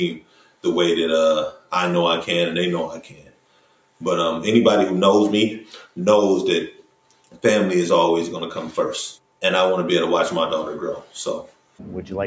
the way that uh, I know I can and they know I can. But um, anybody who knows me knows that family is always going to come first, and I want to be able to watch my daughter grow. So, would you like